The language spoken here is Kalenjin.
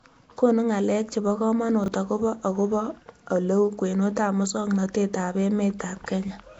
Konu ng'alek chebo komonut akobo okobo oleu kwenutab musoknotet eng emetab Kenya